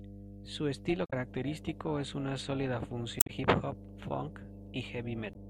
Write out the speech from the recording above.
Su estilo característico es una sólida fusión hip hop, funk, y heavy metal.